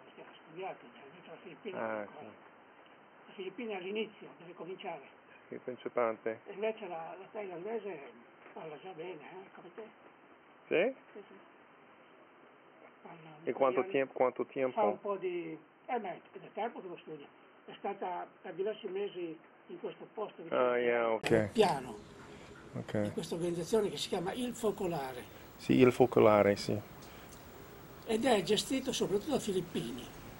perché ha studiato, cioè invece la Filippina ah, sì. La Filippina è all'inizio deve cominciare. Sì, il principante. E invece la, la thailandese parla già bene, eh, come te. Sì? Sì, sì. Parla e quanto, tiemp quanto tempo? Fa un po' di... Eh, ma è da tempo che lo studia. È stata per diversi mesi in questo posto vicino ah, yeah, okay. piano. Okay. In questa organizzazione che si chiama Il Focolare sì, il focolare, sì. Ed è gestito soprattutto da filippini.